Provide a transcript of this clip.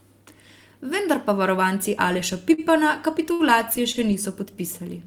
Vendar pa varovanci Aleša Pipana kapitulacije še niso podpisali.